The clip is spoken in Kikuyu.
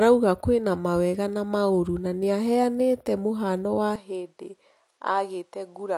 Arauga kwĩ na mawega na maũru na nĩ aheanĩ te mũhano wa hĩ ndĩ agĩ te nguraro